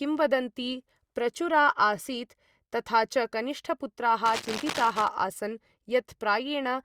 किंवदन्ती प्रचुरा आसीत् तथा च कनिष्ठपुत्राः चिन्तिताः आसन् यत् प्रायेण